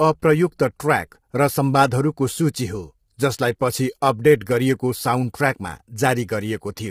अप्रयुक्त ट्र्याक र संवादहरूको सूची हो जसलाई पछि अपडेट गरिएको साउन्डट्र्याकमा जारी गरिएको थियो।